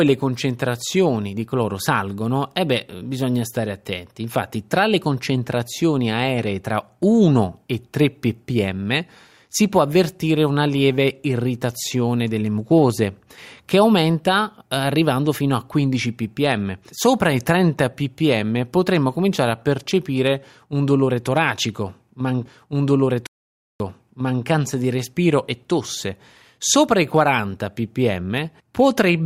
le concentrazioni di cloro salgono, eh beh, bisogna stare attenti. Infatti, tra le concentrazioni aeree tra 1 e 3 ppm si può avvertire una lieve irritazione delle mucose che aumenta eh, arrivando fino a 15 ppm. Sopra i 30 ppm potremmo cominciare a percepire un dolore toracico, mancanza di respiro e tosse Sopra i 40 ppm potrebbe,